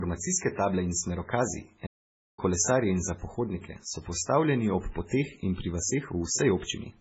Informacijske table in smerokazi, kolesarje in za pohodnike, so postavljeni ob poteh in pri vaseh v vsej občini.